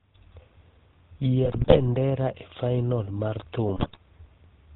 yier bendera e fainol mar thum